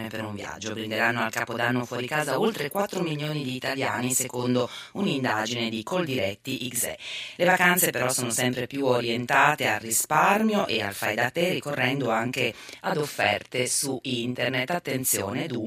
per un viaggio. Brinderanno al Capodanno fuori casa oltre 4 milioni di italiani secondo un'indagine di Coldiretti XE. Le vacanze però sono sempre più orientate al risparmio e al fai da te ricorrendo anche ad offerte su internet. Attenzione